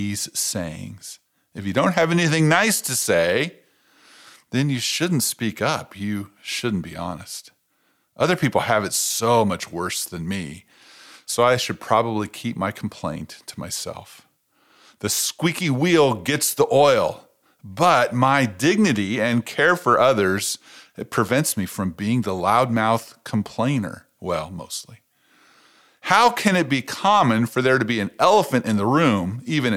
these sayings. If you don't have anything nice to say, then you shouldn't speak up. You shouldn't be honest. Other people have it so much worse than me, so I should probably keep my complaint to myself. The squeaky wheel gets the oil, but my dignity and care for others it prevents me from being the loudmouth complainer. Well, mostly. How can it be common for there to be an elephant in the room, even